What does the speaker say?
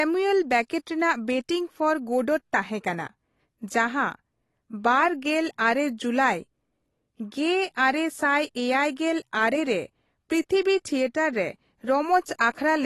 Samuel Beckett ᱨᱮᱱᱟᱜ ᱵᱮᱴᱤᱜᱽ for Godot ᱛᱟᱦᱮᱸ ᱠᱟᱱᱟ, ᱡᱟᱦᱟᱸ ᱒᱙ ᱡᱩᱞᱟᱭ ᱑᱙᱗᱙ ᱨᱮ ᱯᱨᱤᱛᱷᱤᱵᱤ ᱛᱷᱤᱭᱚᱴᱚᱨ ᱨᱮ ᱨᱚᱢᱚᱡ ᱟᱠᱷᱲᱟ